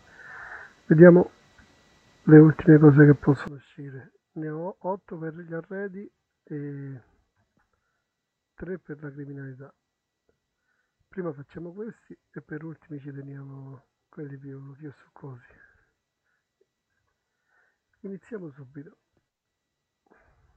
Vediamo le ultime cose che possono uscire. Ne ho 8 per gli arredi e 3 per la criminalità. Prima facciamo questi e per ultimi ci teniamo quelli più, più succosi. Iniziamo subito.